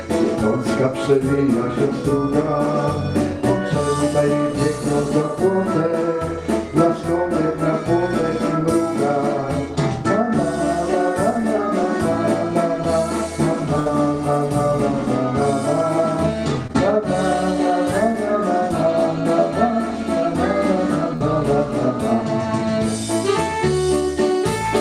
gdzie Polska przewija się struga,